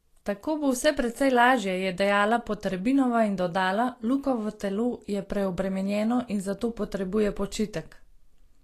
Tako bo vse precej lažje,' je dejala Poterbinova in dodala: 'Lukovo telo je preobremenjeno in zato potrebuje počitek.